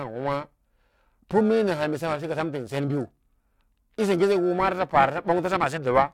kunawâwa pə mee nən han yi semraw yin sen ɓiu yisengge sə yi hoo mara ndə paꞌara ɓongto semaa sindawa.